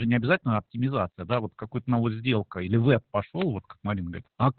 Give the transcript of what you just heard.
не обязательно оптимизация, да, вот какой-то на ну, вот сделка, или веб пошел, вот как Марин говорит, а